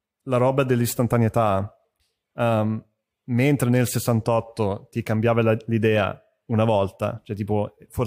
la roba dell'istantaneità, um, mentre nel 68 ti cambiava la, l'idea una volta, cioè tipo forse